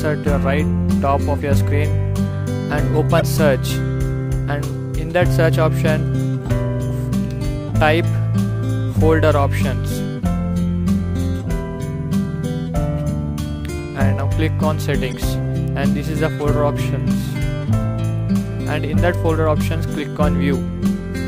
to the right top of your screen and open search. And in that search option, type folder options. And now click on settings and this is the folder options and in that folder options click on view